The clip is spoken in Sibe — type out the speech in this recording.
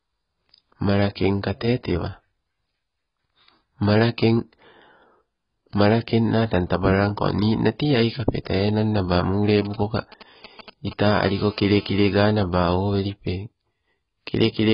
Malakengka te tewa, malakeng, malakenna tang taba lalako, ninna tei aikapeta, enang naba mulebuko ka ita aliko kelekele ganaba owelipeng, kelekelega